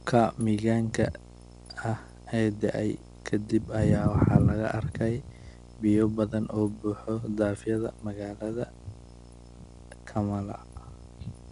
mahiigaanka ahaa ee daay kadib ayaa waxaa la arkayay biyo badan oo buux dhaafiyay magalada kamala